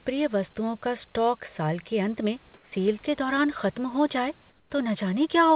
लोकप्रिय वस्तुओं का स्टॉक साल के अंत में सेल के दौरान ख़त्म हो जाए तो न जाने क्या